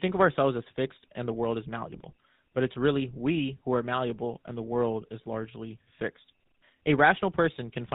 think of ourselves as fixed and the world is malleable, but it's really we who are malleable and the world is largely fixed. A rational person can